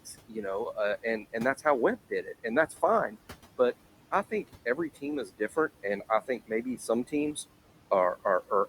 You know, uh, and and that's how Wimp did it, and that's fine. But I think every team is different, and I think maybe some teams are, are, are